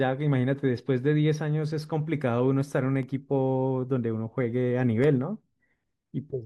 ya imagínate, después de 10 años es complicado uno estar en un equipo donde uno juegue a nivel, ¿no? Y pues